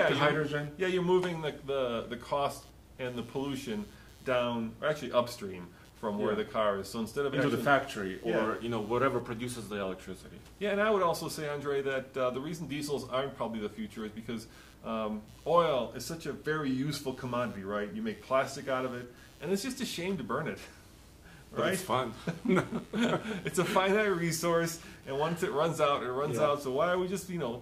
yeah, the hydrogen? Yeah, you're moving the, the, the cost and the pollution down, or actually upstream from yeah. where the car is. So instead of into the factory or yeah. you know whatever produces the electricity. Yeah, and I would also say, Andre, that uh, the reason diesels aren't probably the future is because um, oil is such a very useful commodity, right? You make plastic out of it, and it's just a shame to burn it. right? it's fun. it's a finite resource, and once it runs out, it runs yeah. out. So why are we just you know